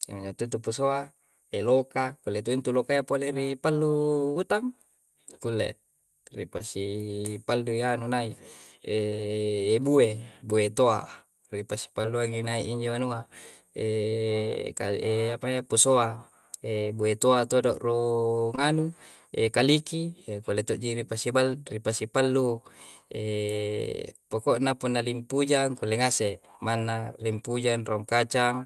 injo tutuposua eloka, poli intu itu totonto lukea pallu hurtang. Kulle, ripase parru yanu yai buye, buye toa. Rapasse paluaing na inae injo anua posoa buye toa toddo'ru nganu kaliki ko'li to'ji nipasebal ri' pasepallu pokonna punaling pujjang kole ngaseng manna rimpuja rong kacang